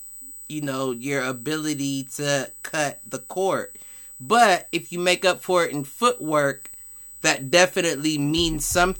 you know your ability to cut the court. But if you make up for it in footwork, that definitely means something